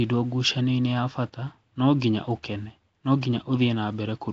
ngucanio-inĩ ya bata, no nginya ũkene, no nginya ũthii nambere